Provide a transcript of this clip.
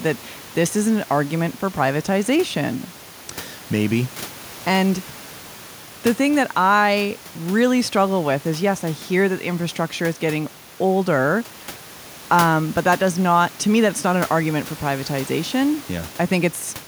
that this is an argument for privatization. Maybe. And the thing that I really struggle with is yes, I hear that the infrastructure is getting older, um, but that does not, to me, that's not an argument for privatization. Yeah. I think it's,